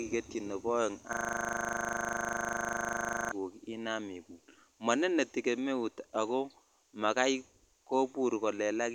igetchi nebo oeng bandeguk inam ibut moneneti gemeut akoak makai komur kolelakitun